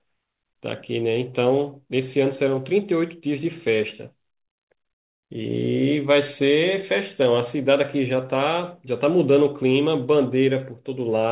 daqui, né? Então, nesse ano serão 38 dias de festa. E vai ser festão. A cidade aqui já tá, já tá mudando o clima, bandeira por todo